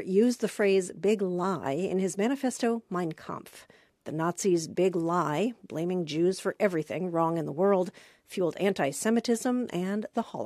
used the phrase big lie in his manifesto Mein Kampf. The Nazis' big lie, blaming Jews for everything wrong in the world, fueled anti Semitism and the